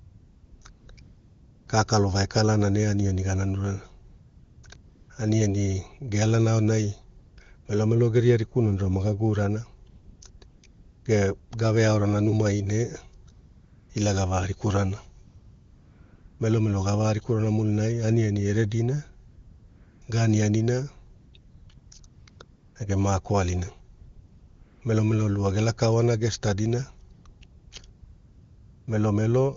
ka kalova ekalana ne aniani gananurana. Aniani gealana aonai melomelo geria riku nanura maga guurana. Ne gave aorana numai ne ila gavarikurana, melomelo gavaa rikurana mulinai aniani geredina, gaani anina ne gemaako alina, melomelo lua gelakaona gestadina, melomelo